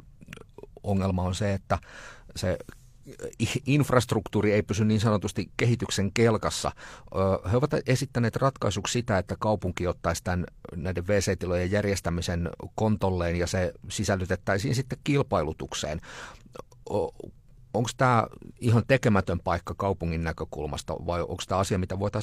ongelma on se, että se infrastruktuuri ei pysy niin sanotusti kehityksen kelkassa. He ovat esittäneet ratkaisuksi sitä, että kaupunki ottaisi tämän näiden WC-tilojen järjestämisen kontolleen ja se sisällytettäisiin sitten kilpailutukseen. Onko tämä ihan tekemätön paikka kaupungin näkökulmasta vai onko tämä asia, mitä voitaisiin